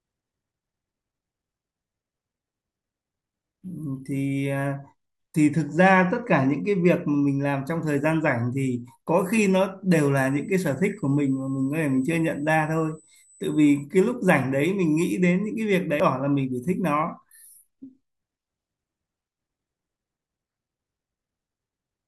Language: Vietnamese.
Thì à, thì thực ra tất cả những cái việc mà mình làm trong thời gian rảnh thì có khi nó đều là những cái sở thích của mình mà mình có thể mình chưa nhận ra thôi tự vì cái lúc rảnh đấy mình nghĩ đến những cái việc đấy tỏ là mình phải thích nó